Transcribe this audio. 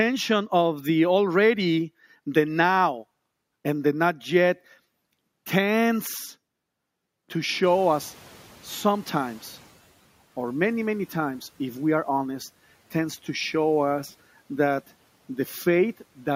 tension of the already, the now, and the not yet tends to show us sometimes, or many, many times, if we are honest, tends to show us that the faith that